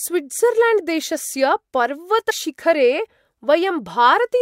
स्वीट्ज़र्लैण्ड्देशस्य पर्वतशिखरे वयं